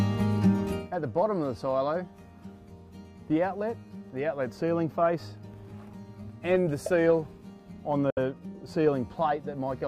At the bottom of the silo, the outlet, the outlet sealing face, and the seal on the sealing plate that might go